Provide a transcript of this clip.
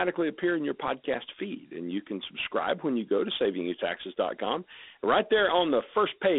appear in your podcast feed. And you can subscribe when you go to savingyoutaxes.com. Right there on the first page,